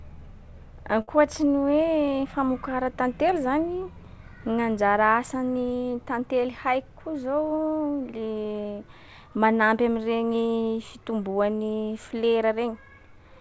Ankoatsy ny hoe famokara tantely zany i, gn'anjara asan 地 y tantely haiko koa zao le manampy am 池 egny fitomboan 地 y folera regny.